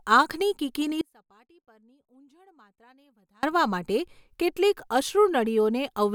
આંખની કીકીની વધારવા માટે કેટલીક અશ્રુનળીઓને